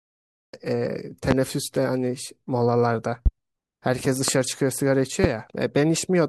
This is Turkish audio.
e, teneffüste hani iş- molalarda herkes dışarı çıkıyor sigara içiyor ya. E, ben içmiyordum